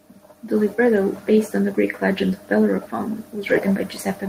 The libretto, based on the Greek legend of Bellerophon, was written by Giuseppe